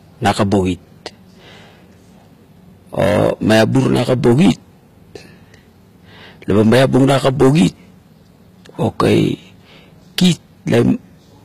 nakap bo kit, o meabur nakap bo kit, leba